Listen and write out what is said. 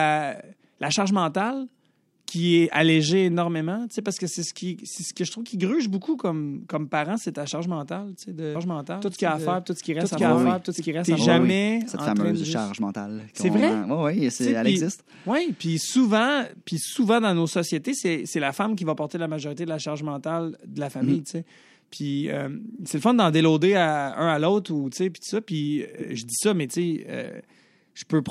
la... la charge mentale qui est allégée énormément, parce que c'est ce, qui... ce que je trouve qui gruge beaucoup comme, comme parent, c'est ta charge mentale, tu de tout ce qu'il y a à faire, tout ce qui reste à faire. C'est jamais. Cette fameuse charge mentale. C'est vrai? Oui, elle existe. Oui, puis souvent, puis souvent dans nos sociétés, c'est la femme qui va porter la majorité de la charge mentale de la famille, mm-hmm. Puis euh, c'est le fun d'en déloader un à l'autre, ou tu sais, puis tout ça. Puis euh, je dis ça, mais tu sais. Euh, je peux